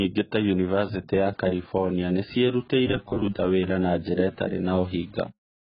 nyingĩ ta Unibersity of California, nĩ ciĩrutĩire kũruta wĩra na njĩra ĩtarĩ na ũhinga.